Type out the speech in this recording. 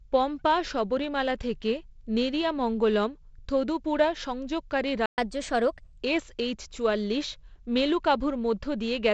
পম্পা, শবরীমালা থেকে নেরিয়ামঙ্গলম, থোদুপুড়া সংযোগকারী রাজ্য সড়ক এসএইচ চুয়াল্লিশ মেলুকাভুর মধ্য দিয়ে